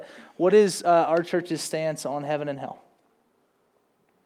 what is uh, our church's stance on heaven and hell?